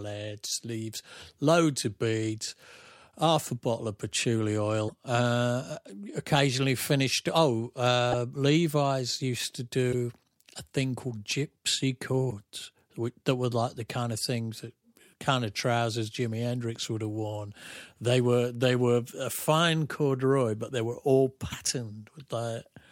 flared sleeves, loads of beads, half a bottle of patchouli oil. Uh, occasionally finished. Oh, uh, Levi's used to do a thing called gypsy cords, that were like the kind of things that kind of trousers Jimi Hendrix would have worn. They were they were a fine corduroy, but they were all patterned with that.